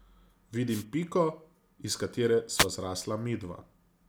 Vidim piko, iz katere sva zrasla midva.